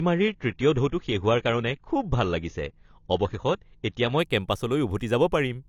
অতিমাৰীৰ তৃতীয় ঢৌটো শেষ হোৱাৰ কাৰণে খুব ভাল লাগিছে। অৱশেষত এতিয়া মই কেম্পাছলৈ উভতি যাব পাৰিম।